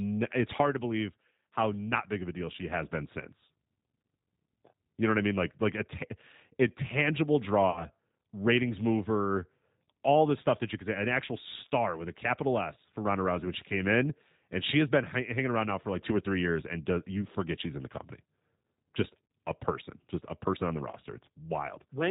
it's hard to believe how not big of a deal she has been since. You know what I mean? Like like a, ta- a tangible draw, ratings mover all this stuff that you could say, an actual star with a capital S for Ronda Rousey when she came in. And she has been h- hanging around now for like two or three years, and do- you forget she's in the company. Just a person, just a person on the roster. It's wild. When's